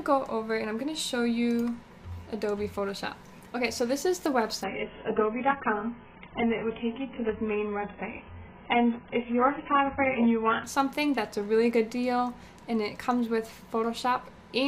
go over and I'm going to show you Adobe Photoshop. Okay, so this is the website. It's adobe.com and it would take you to this main website. And if you're a photographer and you want something that's a really good deal and it comes with Photoshop